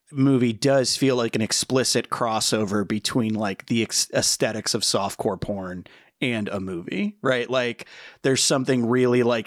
movie does feel like an explicit crossover between like the ex- aesthetics of softcore porn and a movie, right? Like there's something really like